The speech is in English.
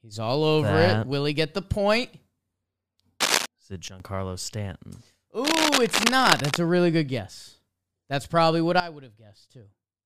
He's all over That- it. Will he get the point? Is it Giancarlo Stanton? Ooh, it's not. That's a really good guess. That's probably what I would have guessed too.